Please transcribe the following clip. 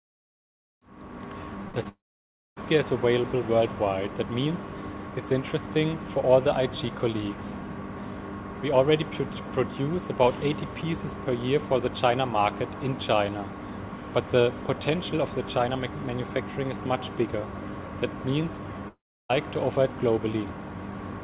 The gear is available worldwide. That means it's interesting for all the IG colleagues. We already produce about 80 pieces per year for the China market in China. But the potential of the China manufacturing is much bigger. That means like to offer it globally.